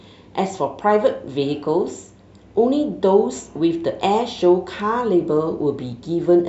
as for private vehicles only those with the air show car label will be given